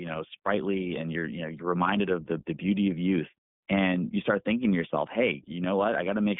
you know, sprightly and you're, you know, you're reminded of the, the beauty of youth. And you start thinking to yourself, hey, you know what? I got to make